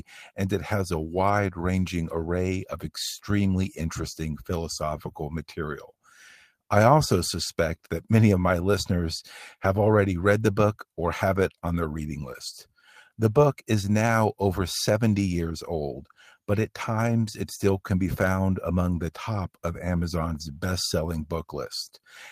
and it has a wide ranging array of extremely interesting philosophical material. I also suspect that many of my listeners have already read the book or have it on their reading list. The book is now over 70 years old, but at times it still can be found among the top of Amazon's best selling book list.